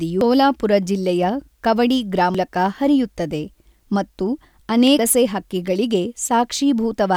ನದಿಯು ಸೋಲಾಪುರ ಜಿಲ್ಲೆಯ ಕವಡಿ ಗ್ರಾಮದ ಮೂಲಕ ಹರಿಯುತ್ತದೆ ಮತ್ತು ಅನೇಕ ವಲಸೆ ಹಕ್ಕಿಗಳಿಗೆ ಸಾಕ್ಷೀಭೂತವಾಗಿದೆ.